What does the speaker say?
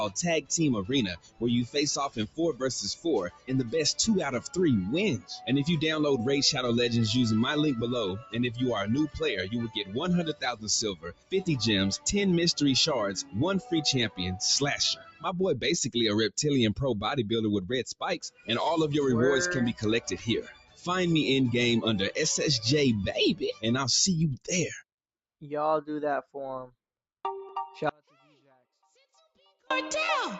called Tag Team Arena where you face off in 4 versus 4 and the best 2 out of 3 wins. And if you download Raid Shadow Legends using my link below, and if you are a new player, you will get 100,000 silver, 50 gems, 10 mystery shards, 1 free champion, Slasher. My boy basically a reptilian pro bodybuilder with red spikes and all of your rewards can be collected here. Find me in game under SSJ Baby, and I'll see you there. Y'all do that for him. Shout Cartel!